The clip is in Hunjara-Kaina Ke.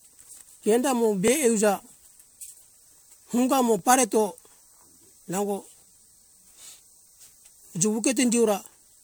kenda mo beuja honga mo pareto nango jowuketo indiora